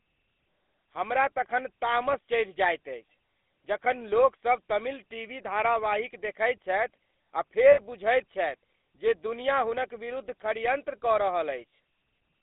हमरा तखन तामस चढ़ि जायत अछि जखन लोकसभ तमिल टीवी धारावाहिक देखैत छथि आ फेर बुझैत छथि जे दुनिया हुनका विरुद्ध षड्यंत्र कऽ रहल अछि।